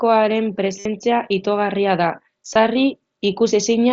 kimikoaren presentzia itogarria da, sarri ikusezina